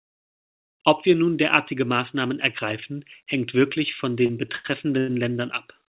Ob wir nun derartige Maßnahmen ergreifen, hängt wirklich von den betreffenden Ländern ab.